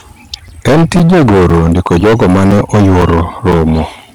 En tij jagoro ndiko jogo mane oyworo romo